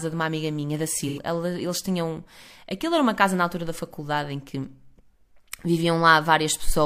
de uma amiga minha, da Sil. Ela, eles tinham. Aquilo era uma casa na altura da faculdade em que viviam lá várias